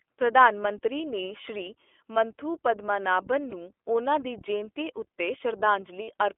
ਪ੍ਰਧਾਨ ਮੰਤਰੀ ਨੇ ਸ਼੍ਰੀ ਮੰਨਥੂ ਪਦਮਾਨਾਭਨ ਨੂੰ ਉਨ੍ਹਾਂ ਦੀ ਜਯੰਤੀ ਉੱਤੇ ਸ਼ਰਧਾਂਜਲੀ